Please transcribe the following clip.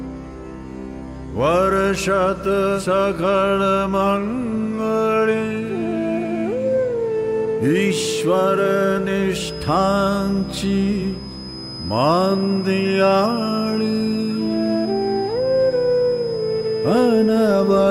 वर्षत सखण मंगले ईश्वर निष्ठांची अनवरत अनवरत